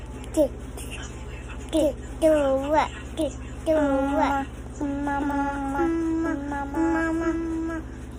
Okay. 舅舅问：“妈妈，妈妈，妈妈，